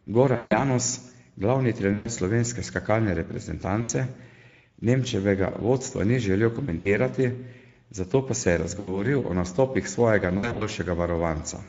Goran Janus, glavni trener slovenske skakalne reprezentance, Nemčevega vodstva ni želel komentirati, zato pa se je razgovoril o nastopih svojega najboljšega varovanca.